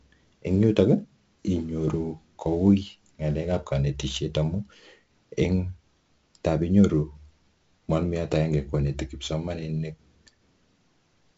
Eng yutok, inyoru koui ng'alek ap kanetisiet amu, eng tapinyoru mwalimuiyot agenge koneti kipsomaninik